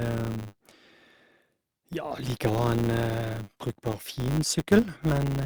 ja, liker å ha en brukbar fin sykkel, men